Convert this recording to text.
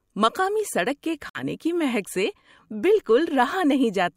مقامی سڑک کے کھانے کی مہک سے بالکل رہا نہیں جاتا!